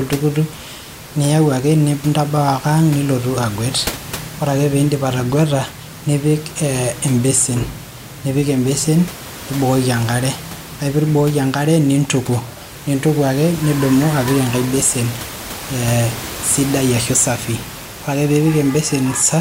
oltuktuk ,niyau ake nintabau ake ang nilotu agwet , ore ake pindip atagweta nipik e embesin, nipik embesin nibukoki enkare , ore ake piibukoki enkare nituku, nituku ake nidumu apik enkae besen ee sidai ashu safi , ore ake piipik embesen safi